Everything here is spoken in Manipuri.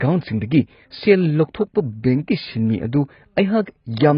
ꯑꯦꯀꯥꯎꯟꯠꯁꯤꯡꯗꯒꯤ ꯁꯦꯜ ꯂꯧꯊꯣꯛꯄ ꯕꯦꯡꯛꯀꯤ ꯁꯤꯟꯃꯤ ꯑꯗꯨ ꯑꯩꯍꯥꯛ ꯌꯥꯝꯅ